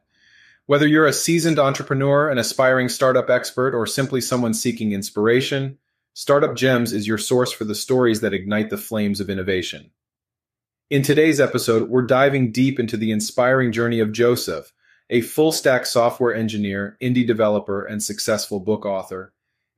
Whether you're a seasoned entrepreneur, an aspiring startup expert, or simply someone seeking inspiration, Startup Gems is your source for the stories that ignite the flames of innovation. In today's episode, we're diving deep into the inspiring journey of Josef, a full stack software engineer, indie developer, and successful book author